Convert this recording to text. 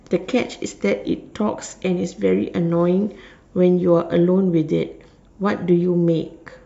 the catch is that it talks and it's very annoying when you are alone with it what do you make